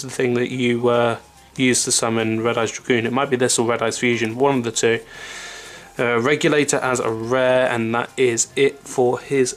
the thing that you uh, use to summon Red Eyes Dragoon. It might be this or Red Eyes Fusion, one of the two. Uh, Regulator as a rare, and that is it for his